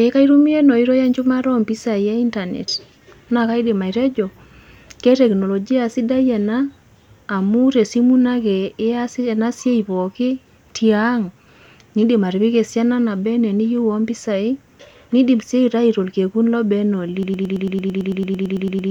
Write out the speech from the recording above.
Ee kaitumia ena oitoi enchumata ompisai einternet naa kaidim atejo keteknolojia sidai ena amu te simu ino ake ias ena siai pooki , nindim atipika esimu esiana naba anaa eniyieu ompisai , nindim sii aitayu torkekun lobaa anaa eniyieu,